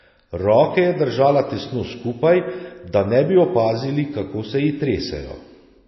Roke je držala tesno skupaj, da ne bi opazili, kako se ji tresejo.